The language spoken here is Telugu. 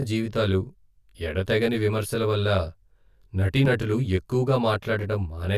జీవితాలు, ఎడతెగని విమర్శల వల్ల నటీనటులు ఎక్కువగా మాట్లాడటం